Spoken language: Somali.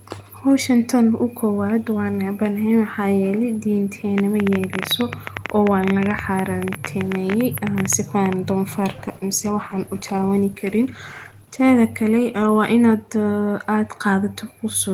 Hoshantol u kowad waa naba ne hanyu hayeli deynteeni mayeylesu o wal nagaxareen temayyi sifaan don farka misal waxan u taawani karin taada kale wa inaad aad qaadato kusul